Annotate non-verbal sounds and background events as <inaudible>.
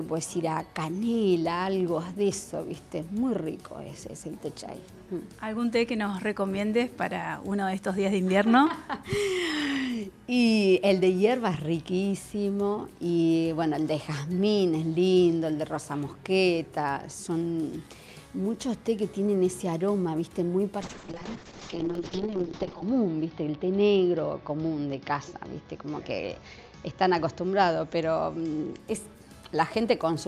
puedo decir? A canela, algo de eso, ¿viste? Muy rico ese es el té mm. ¿Algún té que nos recomiendes para uno de estos días de invierno? <laughs> y el de hierba es riquísimo y bueno, el de jazmín es lindo, el de rosa mosqueta, son muchos té que tienen ese aroma, viste, muy particular, que no tiene un té común, viste, el té negro común de casa, viste, como que están acostumbrados, pero mm, es, la gente consume